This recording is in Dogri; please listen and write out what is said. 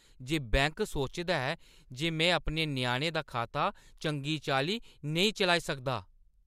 जे बैंक सोचदा ऐ जे में अपने ञ्याणे दा खाता चंगी चाल्ली निं चलाई सकदा।